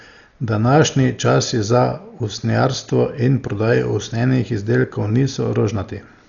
Današnji časi za usnjarstvo in prodajo usnjenih izdelkov niso rožnati.